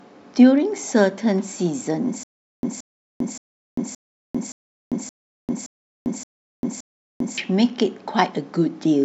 during certain seasons which make IT quite A good deal